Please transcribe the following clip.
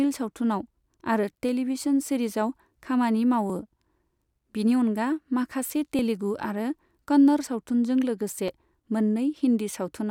सावथुनआव आरो टेलिभिजन सिरिजआव खामानि मावो, बिनि अनगा माखासे तेलुगु आरो कन्नड़ सावथुनजों लोगोसे मोननै हिन्दी सावथुनआवबो